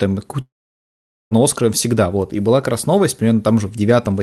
там какую-то порно-оскаром всегда, вот. И была как раз новость примерно там же в девятом-восьмом